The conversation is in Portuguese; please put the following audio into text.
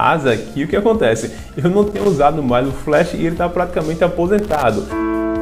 asa aqui, o que acontece? Eu não tinha usado mais o Flash e ele tá praticamente aposentado.